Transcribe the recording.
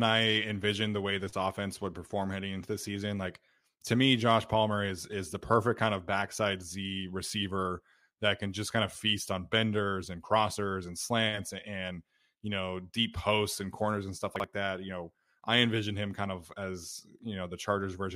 I envisioned the way this offense would perform heading into the season, like to me, Josh Palmer is is the perfect kind of backside Z receiver that can just kind of feast on benders and crossers and slants and, and you know deep posts and corners and stuff like that. You know, I envision him kind of as you know the Chargers version